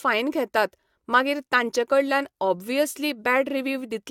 fine घेतात मागीर तांचे कडल्यान ऑब्वीयसली बॅड रिवीव